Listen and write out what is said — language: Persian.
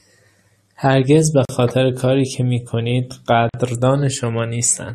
هرگز بخاطر کاری که می کنید قدردان شما نیستند.